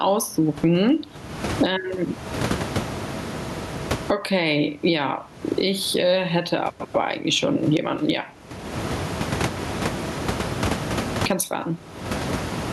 aussuchen. Ähm, okay, ja, ich äh, hätte aber eigentlich schon jemanden, ja. Kannst raten.